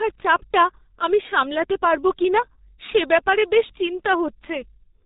চাপটা আমি সামলাতে পারব কিনা সে ব্যাপারে বেশ চিন্তা হচ্ছে।